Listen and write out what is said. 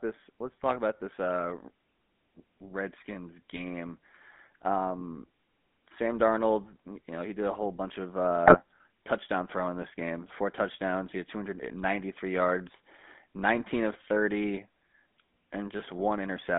this. Let's talk about this uh, Redskins game. Um, Sam Darnold, you know, he did a whole bunch of uh, touchdown throw in this game. Four touchdowns. He had 293 yards, 19 of 30, and just one